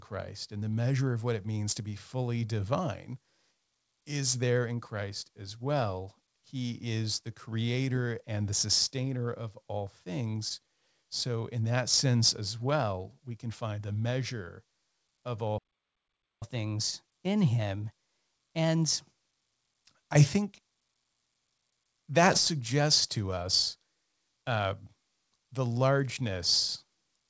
Christ, and the measure of what it means to be fully divine is there in Christ as well. He is the creator and the sustainer of all things. So, in that sense as well, we can find the measure of all things in him. And I think that suggests to us uh, the largeness